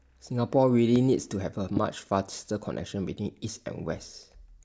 Singapore really needs to have A much faster connection between east and west